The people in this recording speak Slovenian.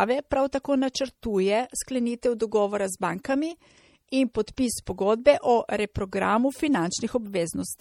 prav tako načrtuje sklenitev dogovora z bankami in podpis pogodbe o reprogramu finančnih obveznosti.